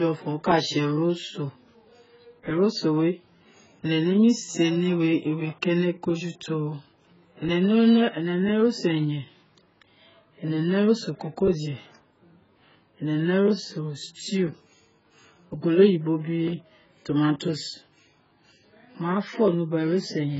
ofe̱ ro oka sē eroso, eroso we, ene ̣nemu sē ni ewe kenekun eju te enene eroso eyen, ene ne eroso ikokodie, ene ne ero so stevo ogolo oyibo biri tomatoes mo wafo ni ubare ero